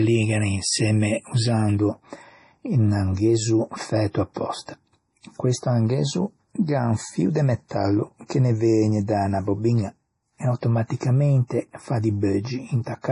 ligan insemme usando un angæzo fæto apòsta. Quest'angæzo gh'à un fî de metallo che ne vëgne da unna bobiña e automaticamente fa di beuggi inta